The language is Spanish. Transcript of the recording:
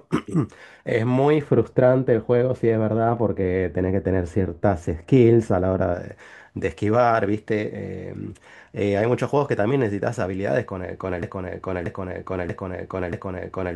es muy frustrante el juego, si es verdad, porque tenés que tener ciertas skills a la hora de, de esquivar, ¿viste? Eh, eh, hay muchos juegos que también necesitas habilidades con el, con el